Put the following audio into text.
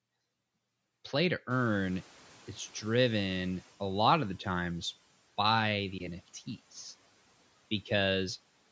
play to earn is driven a lot of the times by the NFTs because